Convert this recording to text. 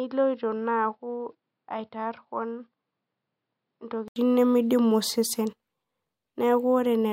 niloito naa aakubairaar keon ntokitin nimidimu osesen neaku ore